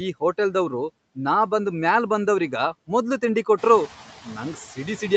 ಈ ಹೋಟಲ್ದವ್ರು ನಾ ಬಂದ್ ಮ್ಯಾಲ್ ಬಂದವ್ರಿಗ ಮೊದ್ಲ್ ತಿಂಡಿ ಕೊಟ್ರು, ನಂಗ್ ಸಿಡಿಸಿಡಿಯಾಗೋಯ್ತು.